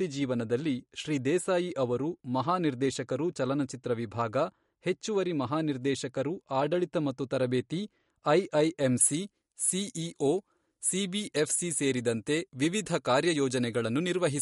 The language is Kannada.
ವೃತ್ತಿಜೀವನದಲ್ಲಿ, ಶ್ರೀ ದೇಸಾಯಿ ಅವರು ಮಹಾನಿರ್ದೇಶಕರು ಚಲನಚಿತ್ರ ವಿಭಾಗ, ಹೆಚ್ಚುವರಿ ಮಹಾನಿರ್ದೇಶಕರು ಆಡಳಿತ ಮತ್ತು ತರಬೇತಿ, ಐಐಎಂಸಿ, ಸಿಇಒ, ಸಿಬಿಎಫ್ಸಿ ಸೇರಿದಂತೆ ವಿವಿಧ ಕಾರ್ಯಯೋಜನೆಗಳನ್ನು